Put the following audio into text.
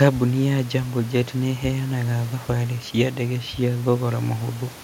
Kambuni ya Jambojet nĩ ĩheanaga thabari cia ndege cia thogora mũhũthũ.